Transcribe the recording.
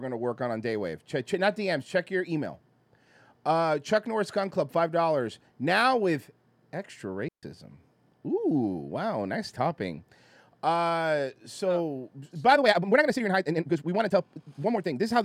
going to work on on Daywave. Check, check, not DMs. Check your email. Uh, Chuck Norris Gun Club, five dollars now with extra racism. Ooh, wow, nice topping. Uh, so oh. by the way, I, we're not going to sit here and hide, and because we want to tell one more thing. This is how